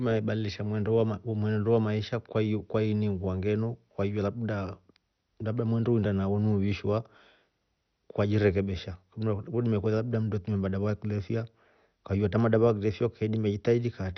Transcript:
ilima badilisha mwendo- mwenendo wa maisha kwai kwai- iningwa ngenu, kwaiywa labda, labda mwendo wo uliinda nawo u vishwa kwajirekebisha we mekolya labda e mnndu alitumia madava a kulefya akaiywa tra madawa ya kulefya ukeeilima jitahid katra